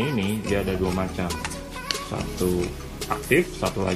ini dia ada dua macam satu aktif satu lagi